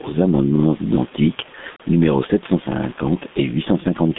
aux amendements identiques, numéros sept cent cinquante et huit cent cinquante-quatre.